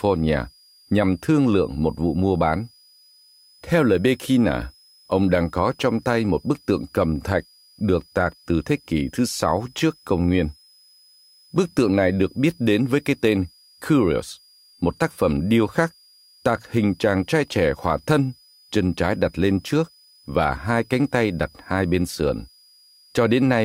California, nhằm thương lượng một vụ mua bán. Theo lời Becchina, ông đang có trong tay một bức tượng cầm thạch được tạc từ thế kỷ thứ sáu trước công nguyên. Bức tượng này được biết đến với cái tên Curious, một tác phẩm điêu khắc tạc hình chàng trai trẻ khỏa thân chân trái đặt lên trước và hai cánh tay đặt hai bên sườn. Cho đến nay,